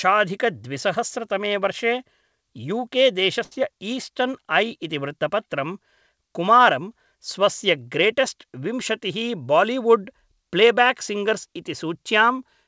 पञ्चदशाधिकद्विसहस्रतमे वर्षे U K देशस्य Eastern Eye इति वृत्तपत्रं कुमारं स्वस्य ग्रेटेस्ट् विंशतिः बालीवुड् प्लेब्याक् सिङ्गर्स् इति सूच्यां